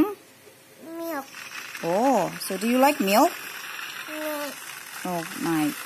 Milk. Oh, so do you like milk? Milk. Oh my